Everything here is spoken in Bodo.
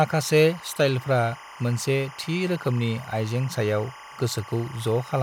माखासे स्टाइलफ्रा मोनसे थि रोखोमनि आइजें सायाव गोसोखौ ज'